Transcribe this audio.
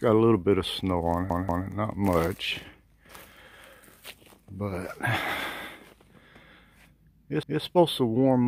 got a little bit of snow on it, not much. But it's supposed to warm